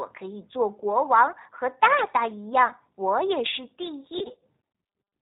可以做国王，和大大一样，我也是第一。